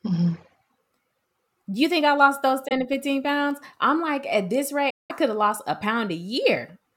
Mm-hmm. You think I lost those 10 to 15 pounds? I'm like at this rate could have lost a pound a year